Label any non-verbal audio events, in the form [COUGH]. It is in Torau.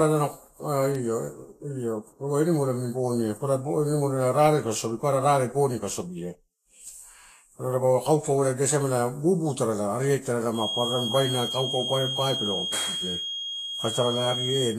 nalo io-io ah animal amini boni papara animal rare dipa sobi papara, rare boni dipa sobie. Nalo dapaua kaukau ida siamela bubu tarala, ariati tarala ma paparataim babaina kaukau [NOISE] pai pe sisiela aka tara ari eh